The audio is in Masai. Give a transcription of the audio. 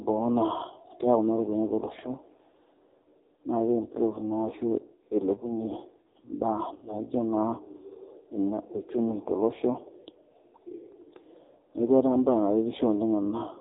eboo naa keyau kuna iropiyiani atua oloshoo naa keimprove naa ashu eilepunye imbaa naaijo naa ena uchumi te loshoo, neaku embaa naretisho oleng ana